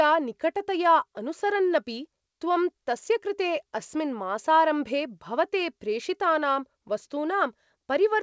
निकटतया अनुसरन्नपि त्वं, तस्य कृते अस्मिन् मासारम्भे भवते प्रेषितानां वस्तूनां